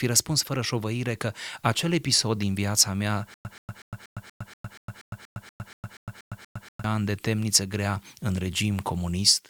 fi răspuns fără șovăire că acel episod din viața mea ani de temniță grea în regim comunist,